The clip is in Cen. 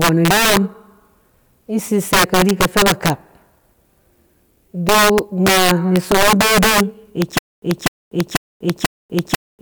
nggɔn ari ngɔn. i tsi sɛ kari ifɛ bakak, do ngma ni sonong gbinging ikyɛng